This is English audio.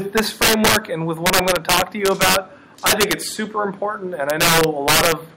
this framework and with what I'm going to talk to you about, I think it's super important, and I know a lot of